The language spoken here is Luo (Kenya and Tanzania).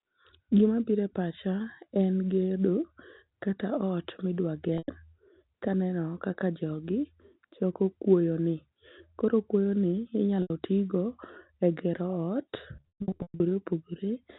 gima bire pacha en gedo kata ot midwa ger kaneno kaka jogi choko kuoyo ni ,koro kuoyo ni inyalo tigo e gero ot mopogore opogore